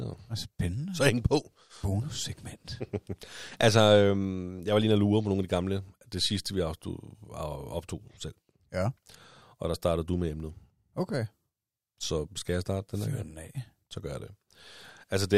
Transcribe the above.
Hvor spændende. Så hæng på. Bonussegment. altså, øhm, jeg var lige inde lure på nogle af de gamle. Det sidste, vi optog selv. Ja. Og der startede du med emnet. Okay. Så skal jeg starte den her? den af. Så gør jeg det. Altså, det